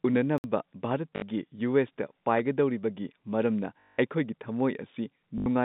ꯎꯅꯅꯕ ꯚꯥꯔꯠꯇꯒꯤ U. S. ꯇ ꯄꯥꯏꯒꯗꯧꯔꯤꯕꯒꯤ ꯃꯔꯝꯅ ꯑꯩꯈꯣꯏꯒꯤ ꯊꯝꯃꯣꯏ ꯑꯁꯤ ꯅꯨꯡꯉꯥꯏꯕꯅ